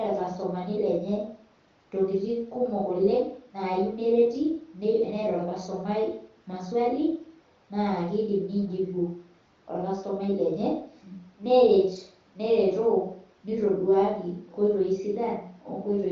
ilkastomani lenye intokitin kumok oleng' nayieu nereti eeta olkastomai maswali naa pee ijibu olkastomai lenye neret neretoo nitoduaki inkoitoi sidan wo nkoitoi